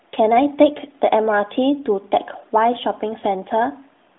Can I Take The M R T to Teck Whye Shopping Centre